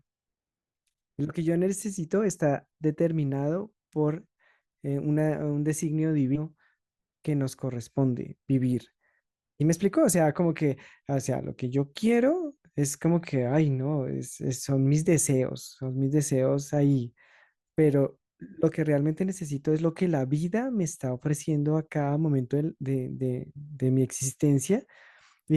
Lo que yo necesito está determinado por eh, una- un designio divino, que nos corresponde vivir. Y me explicó, o sea, como que, o sea, lo que yo quiero es como que, ay, no, es, es- son mis deseos, son mis deseos ahí, pero lo que realmente necesito es lo que la vida me está ofreciendo a cada momento del- de, de- de mi existencia y